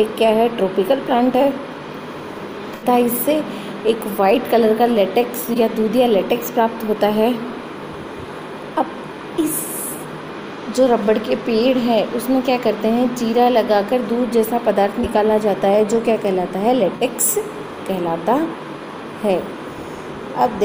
एक क्या है ट्रॉपिकल प्लांट है तथा इससे एक वाइट कलर का लेटेक्स या दूधिया लेटेक्स प्राप्त होता है इस जो रबड़ के पेड़ है उसमें क्या करते हैं चीरा लगाकर दूध जैसा पदार्थ निकाला जाता है जो क्या कहलाता है लेटेक्स कहलाता है अब